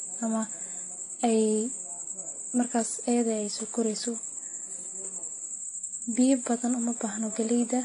ama aay soo koreyso biya badan uma bahno waxaay